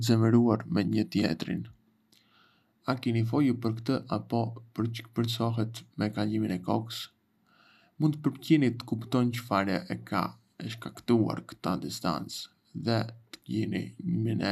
zemëruar me njëri-tjetrin... a keni folur për këtë apo po përkeçësohet me kalimin e kohës? Mund të përpiqeni të kuptoni çfarë e ka shkaktuar këtë distancë dhe të gjeni një mënyrë